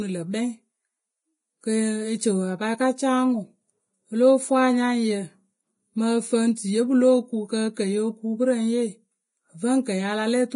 lǝ̂ kpɛŋ kɨ e ci a pa ka caa ŋwǝ. Olóo fuu anyaŋyǝ mǝ ǝfǝŋtuiye pǝ lóo kuŋ kɨ bǝ kǝ yǝ o kuŋ pɨrǝŋye ǝ vǝ ŋ kǝ yǝ a la lɛ